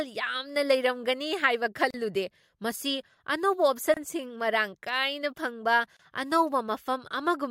ꯌꯥꯝꯅ ꯂꯩꯔꯝꯒꯅꯤ, ꯍꯥꯏꯕ ꯈꯜꯂꯨꯗꯦ, ꯃꯁꯤ ꯑꯅꯧꯕ ꯑꯣꯞꯁꯟꯁꯤꯡ ꯃꯔꯥꯡ ꯀꯥꯏꯅ ꯐꯪꯕ ꯑꯅꯧꯕ ꯃꯐꯝ ꯑꯃꯒꯨꯝꯕꯅꯤ